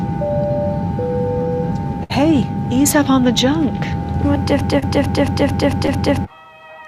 Hey, Ease up on the junk. What difference